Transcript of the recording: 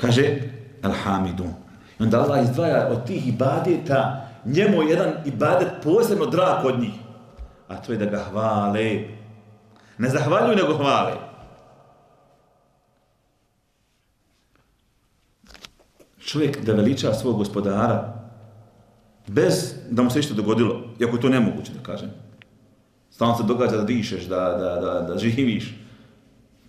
Kaže, Alhamidun, I onda Allah izdvaja od tih ibadeta, njemu je jedan ibadet posebno drag od njih. A to je da ga hvale. Ne zahvaljuju, nego hvale. Čovjek da veliča svog gospodara bez da mu se ništa dogodilo, iako to nemoguće da kažem. Stalno se događa da dišeš, da, da, da, da živiš.